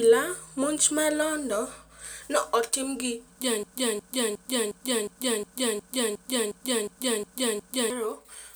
Obila:monj ma londo ne otim gi jonjore. ler